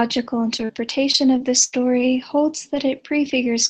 interpretation of this story holds that it prefigures